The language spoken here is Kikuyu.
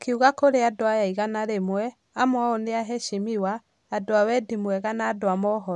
Akiuga Kũri andũ aya igana rimwe , amwe ao ni aheshimiwa , andũ a wendi mwega na andũ a mohoro